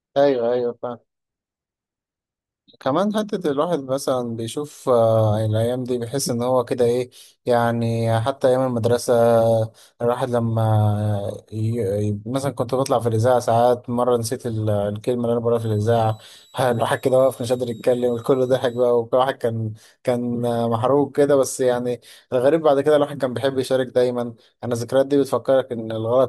ايوه ايوه فاهم كمان حتة الواحد مثلا بيشوف آه، الأيام دي بيحس إن هو كده إيه يعني حتى أيام المدرسة الواحد لما ي... ي- مثلا كنت بطلع في الإذاعة ساعات مرة نسيت ال- الكلمة اللي أنا بقولها في الإذاعة الواحد كده واقف مش قادر يتكلم الكل ضحك بقى وكل واحد كان كان آه، محروق كده بس يعني الغريب بعد كده الواحد كان بيحب يشارك دايما أنا الذكريات دي بتفكرك إن الغلط